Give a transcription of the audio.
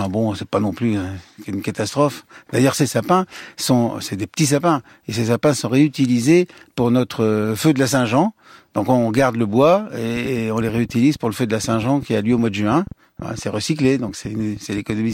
bon, c'est pas non plus hein, une catastrophe. D'ailleurs, ces sapins sont, c'est des petits sapins, et ces sapins sont réutilisés pour notre euh, feu de la Saint-Jean. Donc on garde le bois et on les réutilise pour le feu de la Saint-Jean qui a lieu au mois de juin. Hein, c'est recyclé, donc c'est l'économie